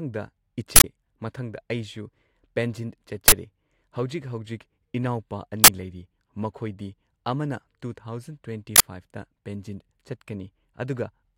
ꯃꯊꯪꯗ ꯏꯆꯦ ꯃꯊꯪꯗ ꯑꯩꯁꯨ ꯄꯦꯟꯖꯤꯟ ꯆꯠꯆꯔꯦ ꯍꯧꯖꯤꯛ ꯍꯧꯖꯤꯛ ꯢꯅꯥꯎꯄꯥ ꯑꯅꯤ ꯂꯩꯔꯤ ꯃꯈꯣꯏꯗꯤ ꯑꯃꯅ ꯇꯨ ꯊꯥꯎꯖꯟ ꯇ꯭ꯋꯦꯟꯇꯤ ꯐꯥꯢꯚꯇ ꯄꯦꯟꯖꯟ ꯆꯠꯀꯅꯤ ꯑꯗꯨꯒ